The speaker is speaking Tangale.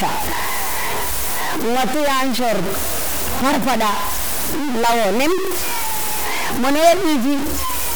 nwatụ yaan sọr parpaɗa lawọ nẹm, mọ na yaa ɗizi